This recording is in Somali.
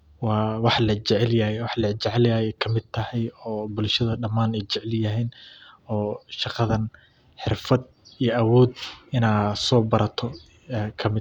Waxay ka mid tahay waaxyaha bulshada dhammaantood ay jecel yihiin, oo shaqadan xirfad iyo awood aad soo barato